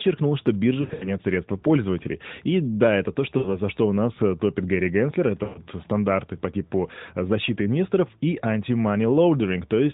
подчеркнул, что биржи хранят средства пользователей. И да, это то, что за что у нас э, топит Гэри Генслер, это стандарты по типу э, защиты инвесторов и anti-money laundering, то есть